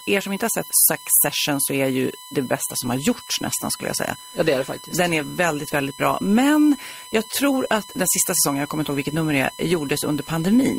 er som inte har sett Succession så är ju det bästa som har gjorts nästan skulle jag säga. Ja det är det faktiskt. Den är väldigt, väldigt bra. Men jag tror att den sista säsongen, jag kommer inte ihåg vilket nummer det är, gjordes under pandemin.